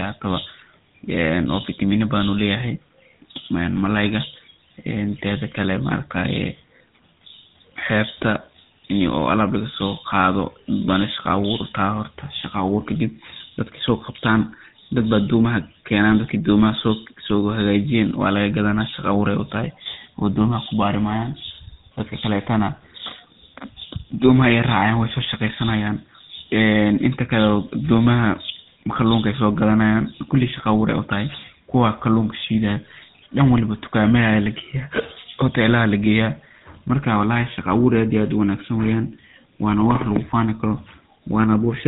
ahaataba oo vitamina badan ayuu leyahay malayga, teeda kale xeebta in alaab laga soo qaado shaqa abuur waye, dadbaa domaha Keenan, dadka domaha soo hagaajiyeen waa laga gadanaa shaqa abuur ayeey utahay, dadka kalena doomaha ayeey raacayan weey soo shaqeysanayaan, inta kale kaluunka ayeey soo gadanaayan kuli shaqa abuur ayeey utahay, kuwa kalunka shiidayo kuwa dukaamada lageeya hoteelaha lageeya shaqa abuur fican waye waana wax lagu faani